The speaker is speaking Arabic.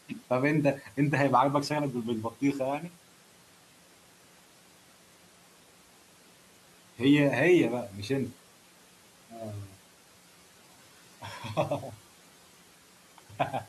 طب انت انت هيبقى عاجبك شكلك بال- بالبطيخه يعني هي هي بقى مش انت اه